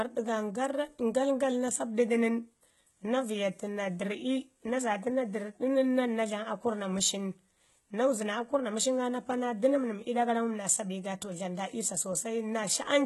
marrɗu ga ngaraɗ ngalgal naa sabɗu du nən na viyo tu naa dərri, naa zatu naa dərrdu nən nan naa dlamu akwurrna məshinu. Naa wuzə naa akurrna məshinu ga naapa naa dənəmnəm ii ɗa gara ngum naa sa bii ga, to dlamu da ii sa sosai, na shi am